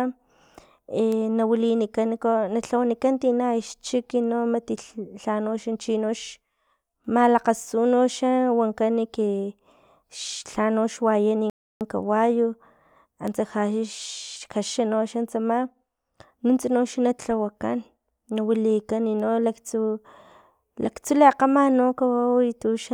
na wilinikan kawau na lhawanikan tina xchiki no lhano xa na chino xa malakgasu noxa wankan ke lhanox wayani kawayo antsa ja xa xjaxa noxa nuntsa noxa na lhawakan nawilikan no laktsu laktsu lekgaman no kawau untu taxa